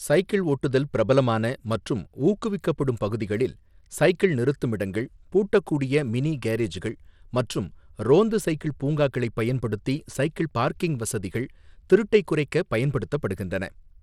Cycle ஓட்டுதல் பிரபலமான மற்றும் ஊக்குவிக்கப்படும் பகுதிகளில் சைக்கிள் நிறுத்துமிடங்கள், பூட்டக்கூடிய மினி கேரேஜ்கள் மற்றும் ரோந்து சைக்கிள் பூங்காக்களைப் பயன்படுத்தி சைக்கிள் பார்க்கிங் வசதிகள் திருட்டைக் குறைக்க பயன்படுத்தப்படுகின்றன.